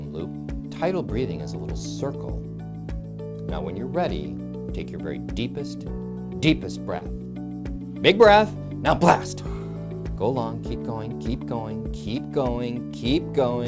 loop, tidal breathing is a little circle. Now when you're ready, take your very deepest, deepest breath. Big breath, now blast! Go long, keep going, keep going, keep going, keep